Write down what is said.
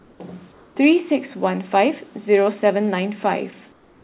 three six one five Zero seven nine five